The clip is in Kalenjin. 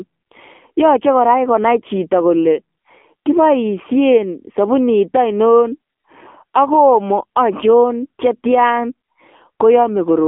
yoche kora konai chito kolee koboishen sabunit ainon ak omoo ochon chetian koyome